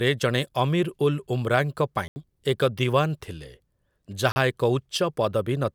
ଜଣେ ଅମୀର୍ ଉଲ୍ ଉମ୍‌ରାଙ୍କ ପାଇଁ ଏକ ଦିୱାନ୍ ଥିଲେ, ଯାହା ଏକ ଉଚ୍ଚ ପଦବୀ